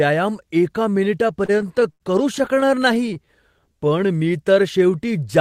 व्यायाम एका मिनिटापर्यंत करू शकणार नाही, पण मी तर शेवटी